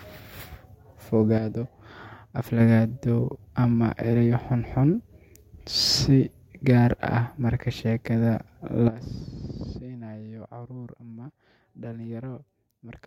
fogaado aflagaado ama erayo xunxun, si gaar ah marka sheekada la siinayo carruur ama dhallinyaro. Marka